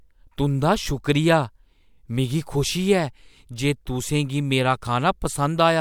तुं'दा शुक्रिया! मिगी खुशी ऐ जे तुसें गी मेरा खाना पसंद आया